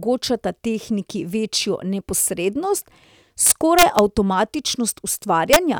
omogočata tehniki večjo neposrednost, skoraj avtomatičnost ustvarjanja?